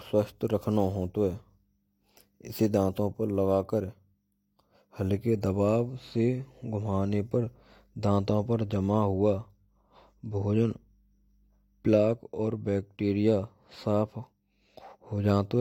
swastha rakhna hot h. Isee daton par lgakar halke dbav se ghumane par daton par jma hua bhojan labh aur bacteria saf ho jato